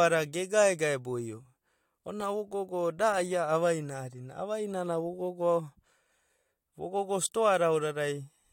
gavadada gegaegae boio. Ona vogogo da ia avainai a'adina, avainai vogogo vogogo stoa da aodada